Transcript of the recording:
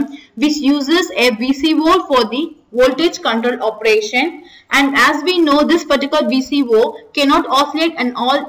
which uses a VCO for the voltage control operation and as we know this particular VCO cannot oscillate in all